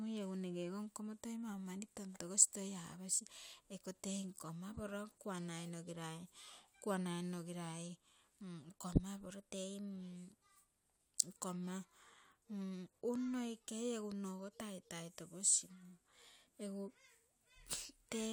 tomui, egu nigeo go nkomo toi mau mani tontogosi toi aposi eko eii nkomma poro kuanainogirai. kuanainogirai nkomma poro tei nkomma un-nokei egu nnogo taitai toposina egu tee,